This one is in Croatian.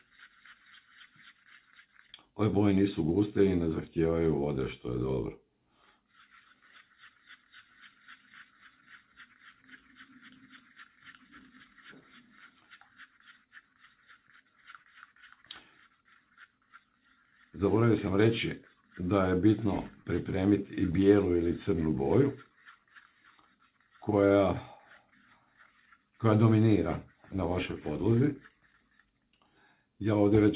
Ove boje nisu guste i ne zahtijevaju vode, što je dobro. Zaboravio sam reći, da je bitno pripremiti i bijelu ili crnu boju koja, koja dominira na vašoj podlozi. Ja ovdje već